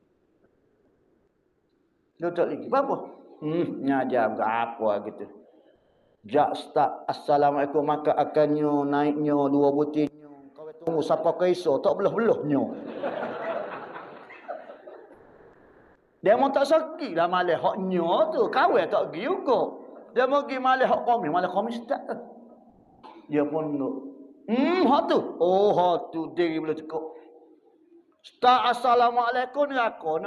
Kau tak lagi. Apa? Hmm, ngajar apa gitu. Jak start assalamualaikum maka akannya naiknya dua butinnya kau tunggu siapa ke iso tak belah-belahnya. Dia mau tak sakit lah malah hak nyo tu kawe tak gi juga. Dia mau gi malah hak kami malah kami start tu. Lah. Dia pun tu. Hmm hak tu. Oh hak tu diri boleh cukup. Start assalamualaikum ni aku